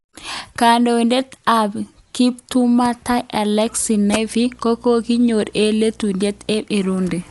Kondoidet tab kiptubatai Alexei Navalny kokokinyor ak lelutyet eng Urudi.